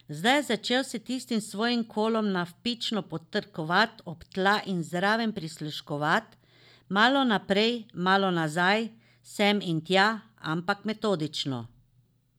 Zdaj je začel s tistim svojim kolom navpično potrkavat ob tla in zraven prisluškovat, malo naprej, malo nazaj, sem in tja, ampak metodično.